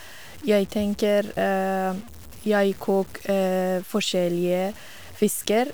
Jeg tenker jeg kok forskjellige fisker.